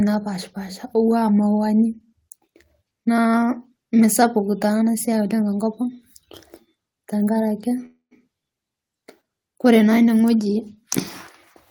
napashipasha owua mauwani, naa meisapuk taa ana siyai tokopang' tekarake kore naa ene ng'oji